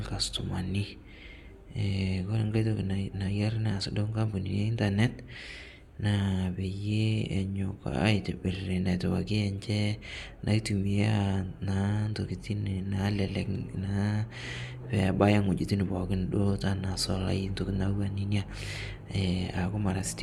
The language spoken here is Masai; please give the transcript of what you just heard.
ilkastomani ore enkae toki nayiaa naas inkampunini ee internet naa peyie enyok aitobirr naitumia intokiting' naalelek naa pee ebaya iwejitin pookin duo tenaa isolai intokiting ' naijo nena